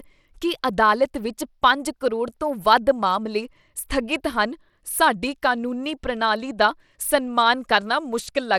ਕੀ ਅਦਾਲਤ ਵਿੱਚ ਪੰਜ ਕਰੋੜ ਤੋਂ ਵੱਧ ਮਾਮਲੇ ਸਥਗਿਤ ਹਨ, ਸਾਡੀ ਕਾਨੂੰਨੀ ਪ੍ਰਣਾਲੀ ਦਾ ਸਨਮਾਨ ਕਰਨਾ ਮੁਸ਼ਕਲ